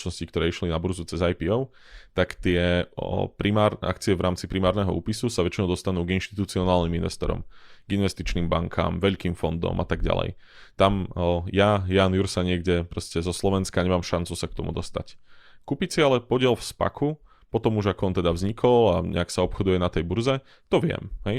spoločností, ktoré išli na burzu cez IPO, tak tie o, primár, akcie v rámci primárneho úpisu sa väčšinou dostanú k inštitucionálnym investorom, k investičným bankám, veľkým fondom a tak ďalej. Tam o, ja, Jan Jursa niekde proste zo Slovenska nemám šancu sa k tomu dostať. Kúpiť si ale podiel v spaku potom už ako on teda vznikol a nejak sa obchoduje na tej burze, to viem. Hej?